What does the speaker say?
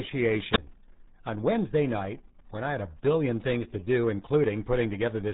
Association. On Wednesday night, when I had a billion things to do, including putting together this